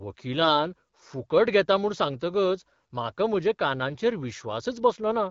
वकिलान फुकट घेतां म्हूण सांगतकच म्हाका म्हज्या कानांचेर विश्वासच बसलोना.